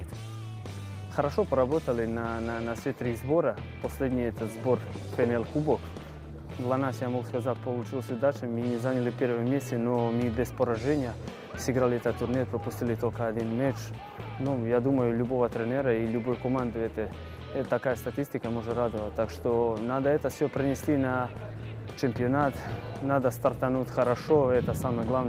Хорошо поработали на, на, на все три сбора. Последний это сбор ФНЛ Кубок. Для нас, я могу сказать, получилась дальше, Мы не заняли первое место, но мы без поражения сыграли этот турнир, пропустили только один матч. Ну, я думаю, любого тренера и любой команды это, это такая статистика может радовать. Так что надо это все принести на чемпионат, надо стартануть хорошо, это самое главное,